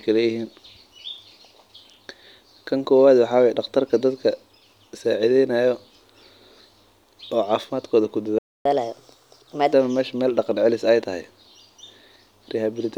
ku leeyihiin mida kowaad waa daqtarka dadka sacideyni haayo midka labaad waa kan